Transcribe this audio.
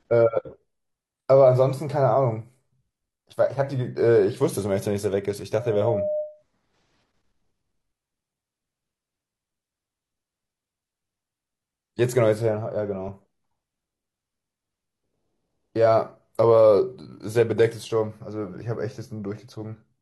Äh, aber ansonsten keine Ahnung. Ich, war- ich, hab die, äh, ich wusste, dass Meister nicht so weg ist. Ich dachte, er wäre home. Jetzt genau, jetzt ja, ja, genau. Ja, aber sehr bedecktes Sturm. Also ich habe echt das nur durchgezogen.